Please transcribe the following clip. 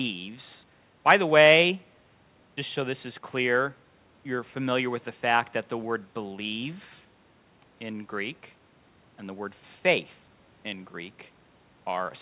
believes, by the way, just so this is clear, you're familiar with the fact that the word believe in Greek and the word faith in Greek are